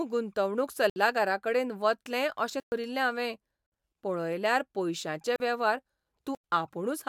गुंतवणूक सल्लागाराकडेन वतलें अशें धरिल्लें हावें. पळयल्यार पयशांचे वेव्हार तूं आपुणूच